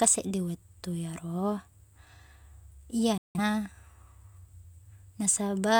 seddi wettu iyaro, iyena, nasabaq